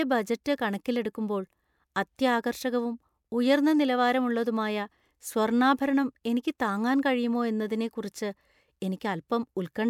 budget കണക്കിലെടുക്കുമ്പോൾ, അത്യാകര്‍ഷകവും, ഉയർന്ന നിലവാരമുള്ളതുമായ സ്വർണാഭരണം എനിക്ക് താങ്ങാൻ കഴിയുമോ എന്നതിനെക്കുറിച്ച് എനിക്ക് അൽപ്പം ഉത്കണ്ഠ